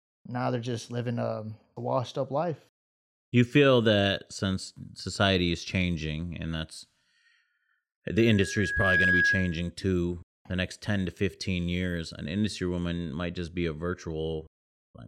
now they're just living a, a washed up life. You feel that since society is changing, and that's the industry is probably going to be changing too, the next 10 to 15 years, an industry woman might just be a virtual like